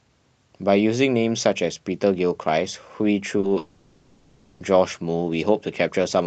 by using names such as Peter Gilchrist Hoey Choo Joash Moo we hope to capture some